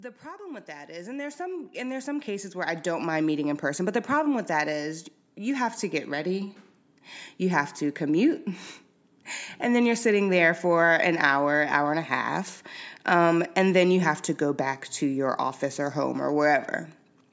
the problem with that is, and there's some and there's some cases where I don't mind meeting in person, but the problem with that is you have to get ready, you have to commute, and then you're sitting there for an hour, hour and a half, um, and then you have to go back to your office or home or wherever